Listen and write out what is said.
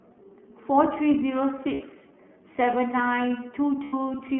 four three zero six seven nine two two three